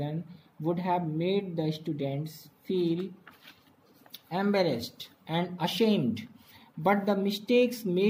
would have made the students feel embarrassed, and ashamed. But the mistakes made